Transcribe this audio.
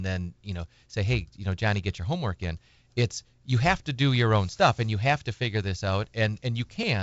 then, you know, say, hey, you know, Johnny, get your homework in. It's you have to do your own stuff and you have to figure this out and and you can